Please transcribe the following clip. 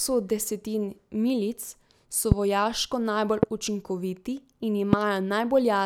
desetin milic so vojaško najbolj učinkoviti in imajo najbolj